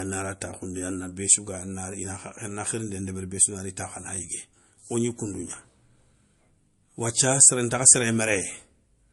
a na ra takhoundi a na béssou gaya a na ri ina kha ana khirindé ndébéri béssou nari takhou ana yigué. Ogni koundou gna, wathia séré ntakha séré méréyé